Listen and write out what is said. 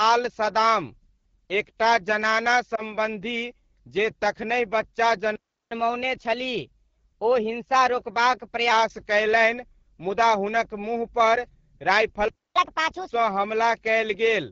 दलाल सदाम, एक टा जनाना सम्बन्धी जे तखनहि बच्चा जनमओने छलीह, ओ हिन्सा रोकबाक प्रयास कयलनि मुदा हुनक मुँहपर राइफलक पाछूसँ हमला कयल गेल।